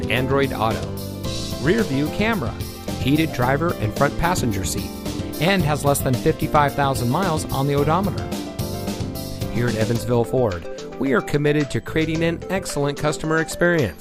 Android Auto, rear view camera, heated driver and front passenger seat, and has less than 55,000 miles on the odometer. Here at Evansville Ford, we are committed to creating an excellent customer experience.